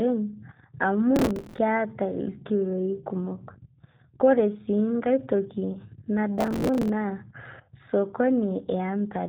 oleng' amu keata lkiloi kumok. Kore sii ng'ai toki nadamu naa sokoni entare